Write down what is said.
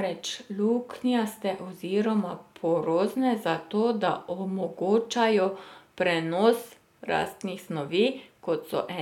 luknjaste oziroma porozne zato, da omogočajo prenos rastnih snovi, kot so